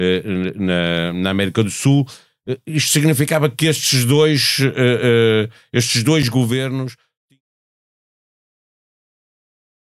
na, na América do Sul. Isto significava que estes dois, estes dois governos tinham o, o mesmo objetivo comum, o de